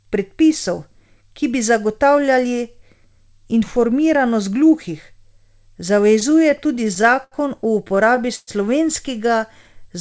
predpisov, ki bi zagotavljali informiranost gluhih, zavezuje tudi zakon o uporabi slovenskega